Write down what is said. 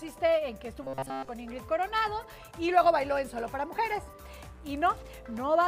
consiste en que estuvo casado con Ingrid Coronado y luego bailó en Solo para Mujeres. Y no, no va a